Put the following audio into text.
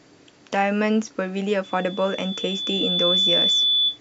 diamonds were really affordable and tasty in those years